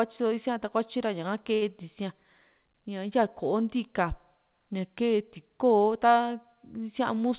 kuatyi só nu isia takuatyi ra ña´ka kee tisíaa ña ya ko´o nti´ka ña kee tikoo ta isia musu